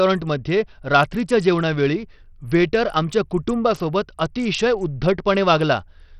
रेस्टॉरंटमध्ये रात्रीच्या जेवणावेळी वेटर आमच्या कुटुंबासोबत अतिशय उद्धटपणे वागला